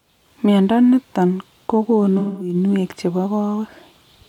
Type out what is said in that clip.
Mnyondo niton kogonu uinwek chebo koweg